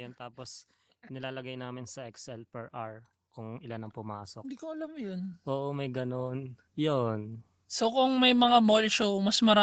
yan tapos nilalagay namin sa Excel per hour kung ilan ang pumasok. Hindi ko alam yun. Oo, may ganun. Yun. So kung may mga mall show, mas marami